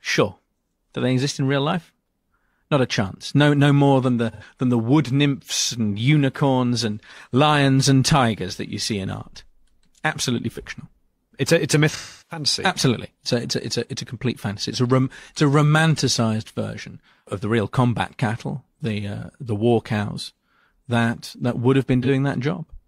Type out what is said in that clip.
sure. Do they exist in real life? Not a chance. No, no more than the than the wood nymphs and unicorns and lions and tigers that you see in art. Absolutely fictional. It's a it's a fantasy. Absolutely. It's a it's a it's a, it's a complete fantasy. It's a rom- it's a romanticized version of the real combat cattle, the uh, the war cows that that would have been doing that job.